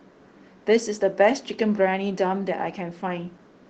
this is the best Chicken Briyani Dum that I can find